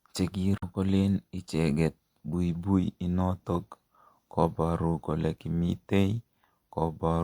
Chekiiro kolen icheket buibui inotok kubaru kole kimitei kobaru